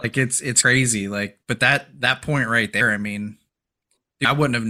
like it's it's crazy like but that that point right there i mean dude i wouldn't have